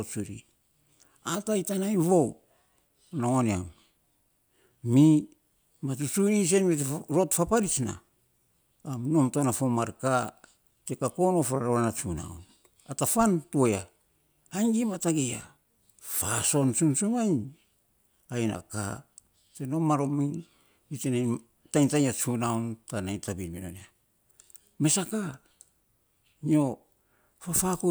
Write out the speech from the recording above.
tsuri. Atai tan nainy vou nogon yam mi ma tsuntsun isen mi te faparits na, an nom toma fo mare ka te kakoun of rora na tsunaun a ta fan tua ya, iny gima tagei ya, faosn tsun tsumainy, ai na ka te nom varomi, mi te nainy tainy tainy a tsunaun tan nainy tabin mi non ya, mes sa ka nyo. Fafakouts